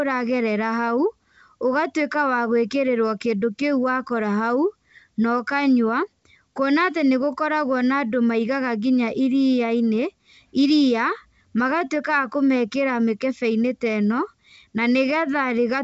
ũragerera hau, ũgatuĩka wa gwĩkĩrĩrwo kĩndũ kĩu wakora hau, na ũkanyua, kuona nĩ gũkoragwo na andũ maigaga nginya iria-inĩ, iria magatuĩka wa kũrĩkĩra mĩkebe-inĩ ta ĩno, na nĩgetha